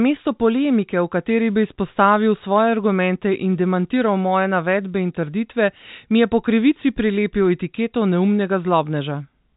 Namesto polemike, v kateri bi izpostavil svoje argumente in demantiral moje navedbe in trditve, mi je po krivici prilepil etiketo neumnega zlobneža.